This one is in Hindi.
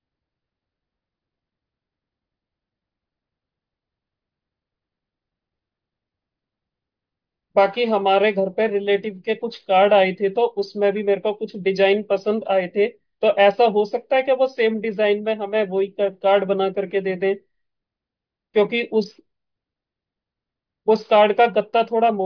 बाकी हमारे घर पे रिलेटिव के कुछ कार्ड आए थे तो उसमें भी मेरे को कुछ डिजाइन पसंद आए थे तो ऐसा हो सकता है कि वो सेम डिजाइन में हमें वही कार्ड बना करके दे दें क्योंकि उस उस कार्ड का गत्ता थोड़ा